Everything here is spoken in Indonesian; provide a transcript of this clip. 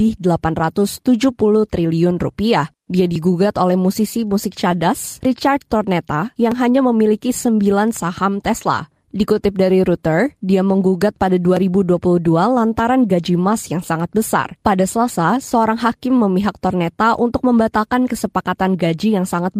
870 triliun rupiah. Dia digugat oleh musisi musik cadas Richard Tornetta yang hanya memiliki 9 saham Tesla. Dikutip dari Reuters, dia menggugat pada 2022 lantaran gaji emas yang sangat besar. Pada Selasa, seorang hakim memihak Torneta untuk membatalkan kesepakatan gaji yang sangat